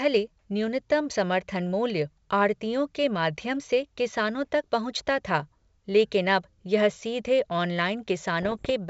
पहले, न्यूनतम समर्थन मूल्य आढ़तियों के माध्यम से किसानों तक पहुंचता था, लेकिन अब यह सीधे ऑनलाइन किसानों के